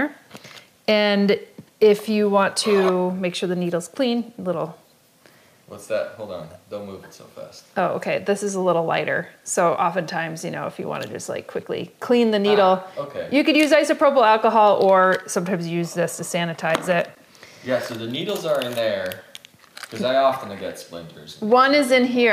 And if you want to make sure the needle's clean, little. What's that? Hold on. Don't move it so fast. Oh, okay. This is a little lighter. So oftentimes, you know, if you want to just like quickly clean the needle, ah, okay. you could use isopropyl alcohol or sometimes use this to sanitize it. Yeah, so the needles are in there because I often get splinters. One is in